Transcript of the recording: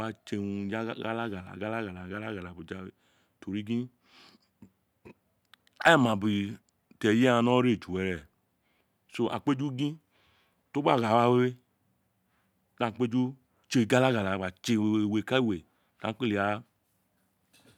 gba tse urun gala gala gala gala boja we tori gin caglaan we ma ubo ti eyi glaan no re ju were tori akpeju gin to gba gha wawe di aghaan kpeju tse gala gala gba tse ewe ke ewe ti a kele a